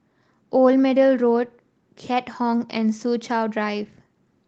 Old Middle Road Keat Hong and Soo Chow Drive